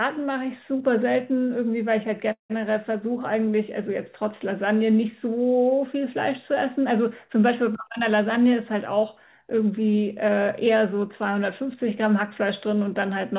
Braten mache ich super selten, irgendwie, weil ich halt generell versuche eigentlich, also jetzt trotz Lasagne, nicht so viel Fleisch zu essen. Also zum Beispiel bei meiner Lasagne ist halt auch irgendwie äh, eher so 250 Gramm Hackfleisch drin und dann halt